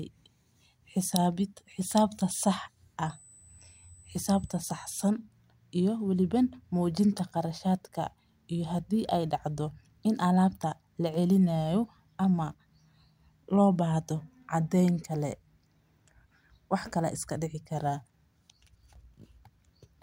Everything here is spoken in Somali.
xisabta saxda ah iyo qarashadka iyo hadii la celinaayo cadeen ayuu mujiya.